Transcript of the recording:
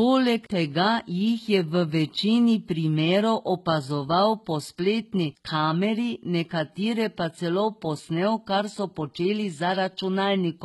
Poleg tega jih je v večini primerov opazoval po spletni kameri, nekatere pa celo posnel, kar so počeli za računalnikom.